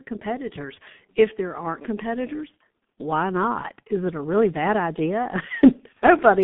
competitors? If there aren't competitors, why not? Is it a really bad idea? Nobody